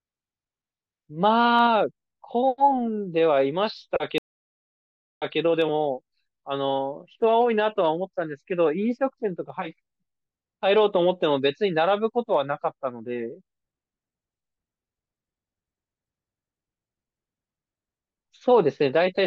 まあ、混んではいましたけど、でも、あの、人は多いなとは思ったんですけど、飲食店とか入、入ろうと思っても別に並ぶことはなかったので、そうですね、大体